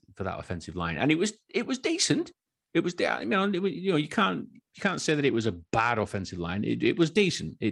for that offensive line, and it was it was decent. It was, I mean, was, you know, you can't you can't say that it was a bad offensive line. It, it was decent. It,